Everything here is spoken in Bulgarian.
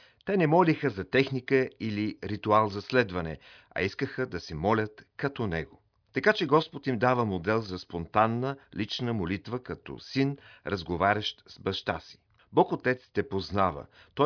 Те не молиха за техника или ритуал за следване, а искаха да се молят като Него. Така че Господ им дава модел за спонтанна лична молитва като син, разговарящ с баща си. Бог Отец те познава. Той